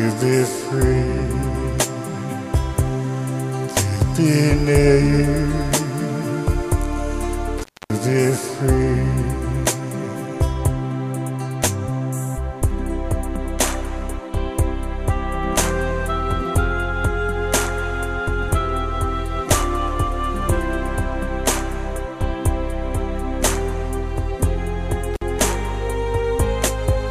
be free. To be near you. be free.